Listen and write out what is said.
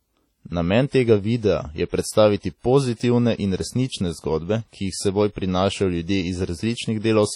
Namen tega videa je predstaviti pozitivne in resnične zgodbe, ki jih s seboj prinašajo ljudje iz različnih delov